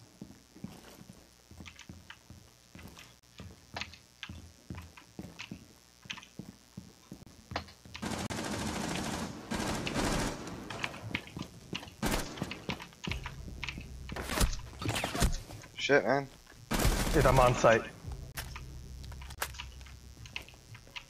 Shit, man. Dude, I'm on site.